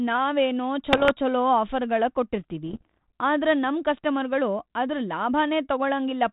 ನಾವೇನೊ ಛೊಲೊಛೊಲೊ ಆಫರ್‌ಗಳ್‌ ಕೊಟ್ಟಿರ್ತೀವಿ, ಆದ್ರ ನಮ್‌ ಕಸ್ಟಮರ್ಗಳು ಅದ್ರ ಲಾಭನೇ ತೊಗೊಳಂಗಿಲ್ಲಪಾ.